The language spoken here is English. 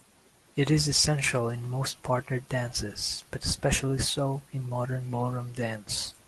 It is essential in most partner dances, but especially so in modern ballroom dance.